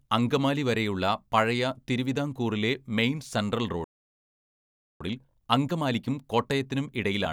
അങ്കമാലി വരെയുള്ള പഴയ തിരുവിതാംകൂറിലെ മെയിൻ സെൻട്രൽ റോഡിൽ അങ്കമാലിക്കും കോട്ടയത്തിനും ഇടയിലാണ്